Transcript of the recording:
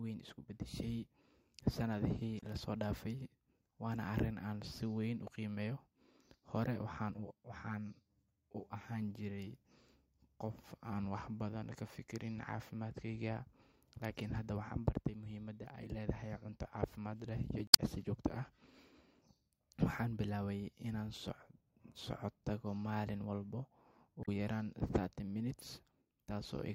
weyn isu beddeshay sanadihii la soo dhaafay, waana arrin aan si weyn u qiimeeyo. Hore waxaan u ahaan jiray qof aan wax badan ka fikirin caafimaadkayga, laakiin hadda waxaan bartay muhiimadda ay leedahay cunto caafimaad leh iyo jimicsi joogto ah. Waxaan bilaabay inaan socod tago maalin walba ugu yaraan thirty minutes, taasoo